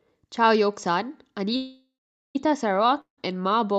Chao Yoke San Anita Sarawak and Mah Bow